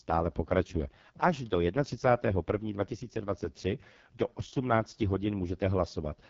stále pokračuje. Až do 31.1.2023 do 18 hodin můžete hlasovat.